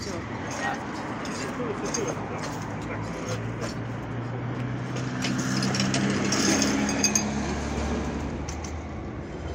все.